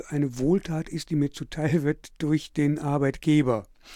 eine Wohltat ist, die mir zuteil wird durch den Arbeitgeber.